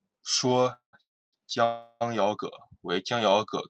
蓑江珧蛤为江珧蛤